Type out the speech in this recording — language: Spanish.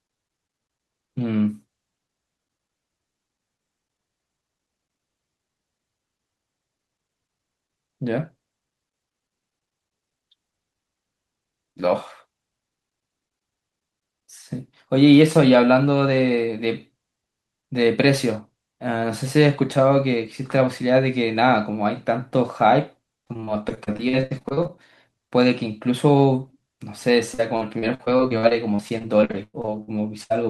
Mm, ya. No. Sí. Oye, y eso, y hablando de, de, de precio, eh, no sé si has escuchado que existe la posibilidad de que, nada, como hay tanto hype como expectativa de este juego, puede que incluso, no sé, sea como el primer juego que vale como 100 dólares o como quizá algo